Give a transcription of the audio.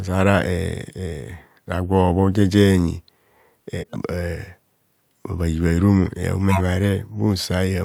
ozara e e ragwa obho je je enyi eoeh bha yubha hirum e hum emare bhusa ehan